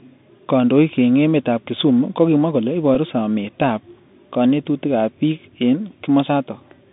kanyoik eng emet ab Kisumu kokimwa kole iboru samet ab kanetutik ab bik eng kimosatak.